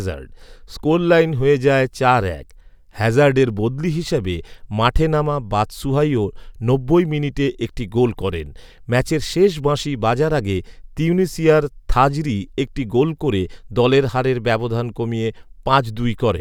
Hazard ৷ scoreline হয়ে যায় চার এক ৷হ্যাজার্ডের বদলি হিসেবে মাঠে নামা বাৎসুহাইও নব্বই মিনিটে একটি গোল করেন ৷ ম্যাচের শেষ বাঁশি বাজার আগে তিউনিশিয়ার খাজরি একটি গোল করে দলের হারের ব্যবধান কমিয়ে পাঁচ দুই করেন